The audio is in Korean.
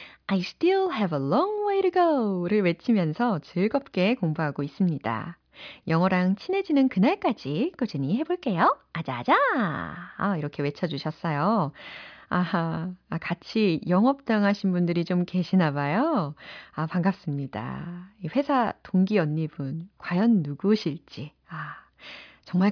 I still have a long way to go를 외치면서 즐겁게 공부하고 있습니다. 영어랑 친해지는 그날까지 꾸준히 해볼게요. 아자아자! 아, 이렇게 외쳐주셨어요. 아하, 아, 같이 영업당하신 분들이 좀 계시나 봐요. 아, 반갑습니다. 회사 동기 언니분, 과연 누구실지 아, 정말